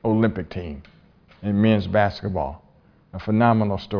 Olympic team in men's basketball. A phenomenal story.